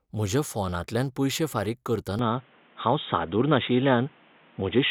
म्हज्या फोनांतल्यान पयशें फारीक करतना हांव सादूर नाशियल्यान म्हजे